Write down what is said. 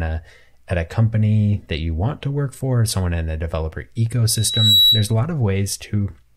a at a company that you want to work for, someone in the developer ecosystem. There's a lot of ways to